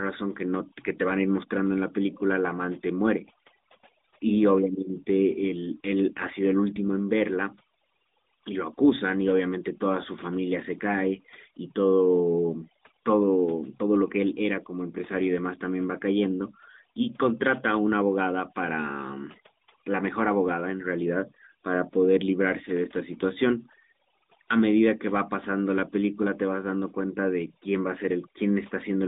razón que no, que te van a ir mostrando en la película, la amante muere. y obviamente él, él ha sido el último en verla y lo acusan y obviamente toda su familia se cae y todo, todo, todo lo que él era como empresario y demás también va cayendo y contrata a una abogada para, la mejor abogada en realidad, para poder librarse de esta situación a medida que va pasando la película te vas dando cuenta de quién va a ser el, quién está siendo